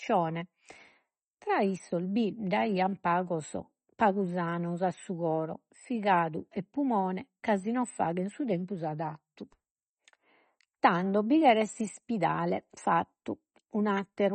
Riccione, tra issos nd'aian pagos pagu sanos a su coro, figadu e pumone ca si no faghet su tempus adattu, tando bi cheret s'ispidale fattu. Una atter'una